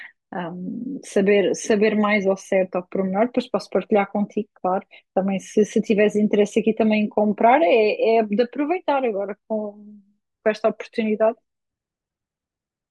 ah, saber, saber mais ao certo, ao pormenor. Depois posso partilhar contigo, claro. Também, se, se tiveres interesse aqui também em comprar, é, é de aproveitar agora com, com esta oportunidade.